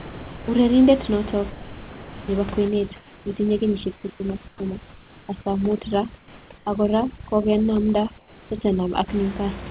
Urerrnindet noto ab kwenet nenyit kenyisiek 23, kastab mut raa, ako kora kokenamda Tottenham ak Newcastle.